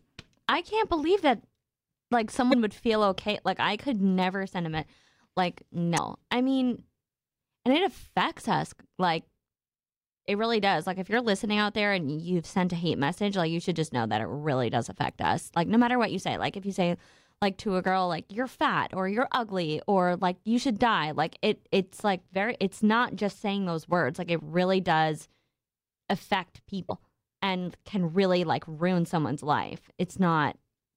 I can't believe that like someone would feel okay. Like I could never send a me- like no. I mean, and it affects us like it really does. Like if you're listening out there and you've sent a hate message, like you should just know that it really does affect us. Like no matter what you say, like if you say like to a girl like you're fat or you're ugly or like you should die, like it it's like very it's not just saying those words. Like it really does affect people and can really like ruin someone's life. It's not